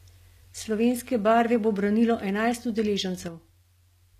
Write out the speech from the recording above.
Slovenske barve bo branilo enajst udeležencev.